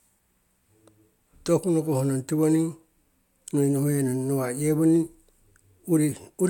toku nokoh nong tiwoning nuinuhe nong, nawa'a yewoning uri, uri